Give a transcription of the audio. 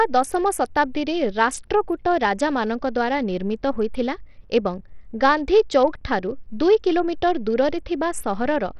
ଦଶମ ଶତାବ୍ଦୀରେ ରାଷ୍ଟ୍ରକୂଟ ରାଜାମାନଙ୍କ ଦ୍ୱାରା ନିର୍ମିତ ହୋଇଥିଲା ଏବଂ ଗାନ୍ଧୀ ଚୌକ୍ ଠାରୁ ଦୁଇ କିଲୋମିଟର୍‌ ଦୂରରେ ଥିବା ସହରର